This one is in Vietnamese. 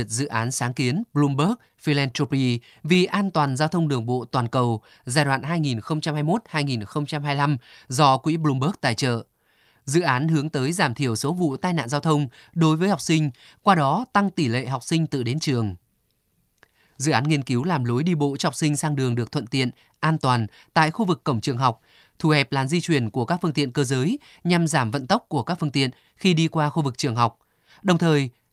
dự án sáng kiến Bloomberg Philanthropy vì an toàn giao thông đường bộ toàn cầu giai đoạn 2021-2025 do quỹ Bloomberg tài trợ. Dự án hướng tới giảm thiểu số vụ tai nạn giao thông đối với học sinh, qua đó tăng tỷ lệ học sinh tự đến trường. Dự án nghiên cứu làm lối đi bộ cho học sinh sang đường được thuận tiện, an toàn tại khu vực cổng trường học, thu hẹp làn di chuyển của các phương tiện cơ giới nhằm giảm vận tốc của các phương tiện khi đi qua khu vực trường học, đồng thời